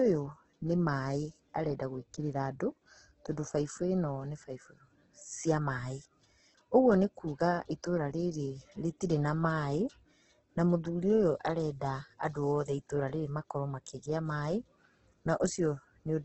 ũyũ nĩ maĩ arenda gwĩkĩrĩra andũ, tondũ baibo ĩno nĩ baibo ya maĩ. Ũguo nĩ kuga itũũra rĩrĩ rĩtirĩ na maĩ na mũthuri ũyũ arenda andũ othe a itũũra rĩrĩ makorwo makĩgĩa na maĩ,